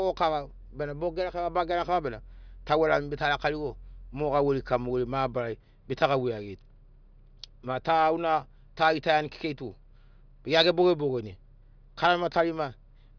kava bena bogera kava bogera kava bena taugera bita raka rigo mo gauveiri kika mo geri mabarari bita gauvei iagiri ma ta gauna tagitaiani tu gia gebogebogeni karama tarima